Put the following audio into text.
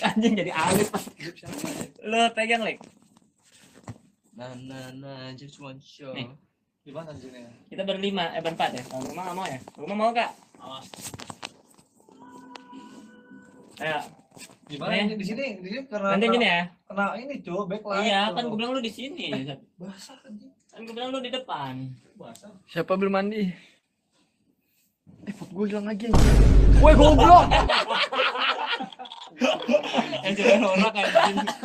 anjing jadi alip lo pegang lip nah nah nah just one show nih. gimana anjingnya kita berlima eh berempat ya kalau mau mau ya rumah mau kak awas ayo Gimana ini di sini? Di sini karena Nanti gini ya. karena ini, cuy backlight. Iya, kan gue bilang lu di sini. Eh, basah kan gue bilang lu di depan. Basah. Siapa belum mandi? Eh, pot gue hilang lagi. Woi, goblok. Eh, jangan